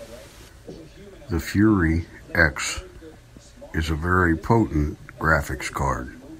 The Fury X is a very potent graphics card.